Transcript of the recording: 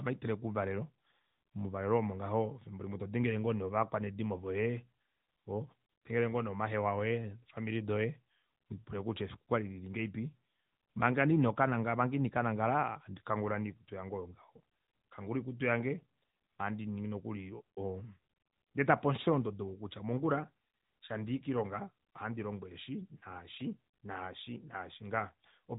ame ohaiteleke ouvalelo mouvalelo omo ngaho efimbo limwe todengele ngoo nee ovakwanedimo voye ohoo todengele ngoo nee omahewa oye ofamili doye udipule kutya efiku okwali lili ngahelipi manga nee ino kanangala manga iniikanangala ohadi kangula nee oikuty yange oyo ngaho ohadiningi nokuli oo onda etapo omusholondodo wokutya mongula eshi hadii kilonga oha ndilongo eshi naashi naashi naashi ngaha opo